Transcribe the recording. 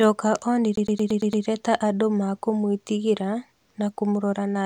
Njoka onire ta andũ mekúmwĩtigĩra na kũmũrora na